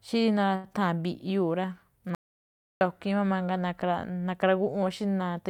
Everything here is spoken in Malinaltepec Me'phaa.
si naratháa̱n mbiꞌyuu̱ rá, na- a̱kuii̱n mangaa̱ xí natagíꞌma